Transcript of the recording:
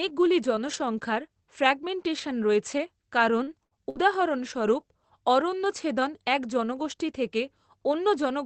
অনেকগুলি জনসংখ্যার ফ্রাগমেন্টেশন রয়েছে কারণ উদাহরণস্বরূপ অরণ্যছেদন এক জনগোষ্ঠী থেকে অন্য